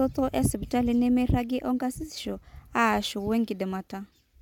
elototo esipitali nemeiragi okarsisisho aashu wenkidimata